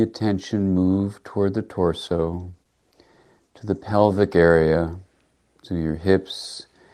attention move toward the torso, to the pelvic area, to your hips,